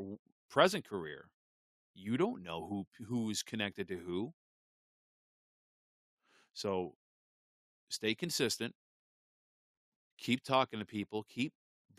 present career. You don't know who who is connected to who. So stay consistent. Keep talking to people, keep